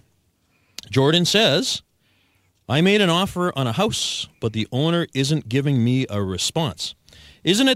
Jordan says, I made an offer on a house, but the owner isn't giving me a response. Isn't it